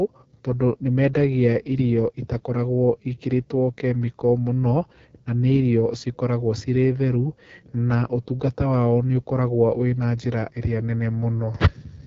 tondũ nĩmendagia irio itakoragwo ciĩkĩrĩtwo chemical mũno, na nĩ irio cikoragwo cirĩ therũ na ũtũngata wao nĩũkoragwo wĩna njĩra ĩrĩa nene mũno.